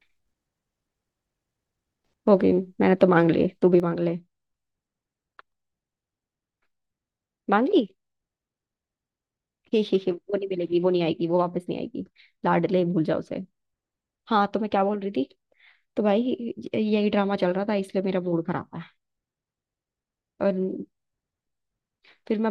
हो गई मैंने तो मांग ली तू भी मांग ले मांग ली ही ही ही वो नहीं मिलेगी वो नहीं आएगी वो वापस नहीं आएगी लाडले भूल जाओ उसे हाँ तो मैं क्या बोल रही थी तो भाई य- यही ड्रामा चल रहा था इसलिए मेरा मूड खराब है और फिर मैं